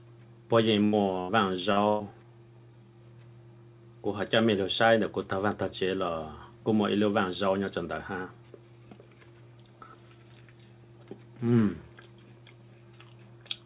bỏ gì mua vàng rau cô họ cho mình được sai được cô tao vàng tao chế là cô mua ít vàng rau nhau chẳng tao ha ừm hmm.